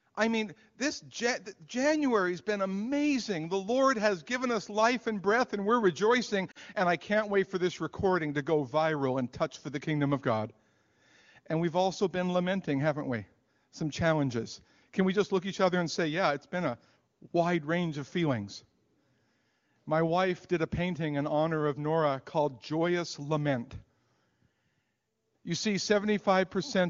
I mean, this ja- January has been amazing. The Lord has given us life and breath, and we're rejoicing. And I can't wait for this recording to go viral and touch for the kingdom of God. And we've also been lamenting, haven't we? Some challenges. Can we just look each other and say, yeah, it's been a wide range of feelings? my wife did a painting in honor of Nora called Joyous Lament. You see, 75%